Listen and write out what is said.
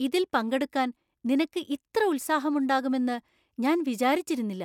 ഇതില്‍ പങ്കെടുക്കാൻ നിനക്ക് ഇത്ര ഉത്സാഹം ഉണ്ടാകുമെന്നു ഞാൻ വിചാരിച്ചിരുന്നില്ല.